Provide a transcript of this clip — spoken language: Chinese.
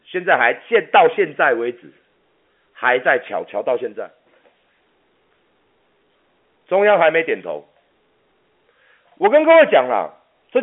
现在还现到现在为止还在瞧瞧到现在，中央还没点头。我跟各位讲啦，这